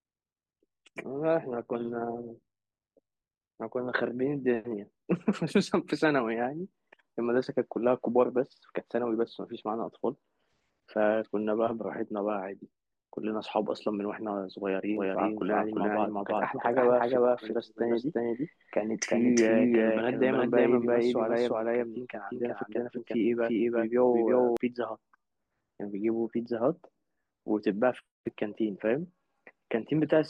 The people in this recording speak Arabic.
احنا كنا احنا كنا خاربين الدنيا خصوصا في ثانوي يعني المدرسة كانت كلها كبار بس كانت ثانوي بس ما فيش معانا أطفال فكنا بقى براحتنا بقى عادي كلنا أصحاب أصلا من وإحنا صغيرين فكلنا قاعدين مع بعض وكانت أحلى حاجة بقى في المدرسة التانية دي كانت في كان البنات دايما بقى إيه بيمسوا عليا من الكانتين كان عندنا في الكانتين في إيه بقى كانوا بيبيعوا آه، بيتزا هات كانوا بيجيبوا بيتزا هات وتتباع في الكانتين فاهم كان التيم بتاع